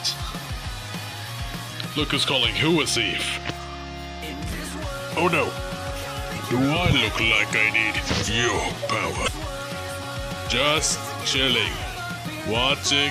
it. Look who's calling who a thief. Oh no. Do I look like I need your power? Just chilling. Watching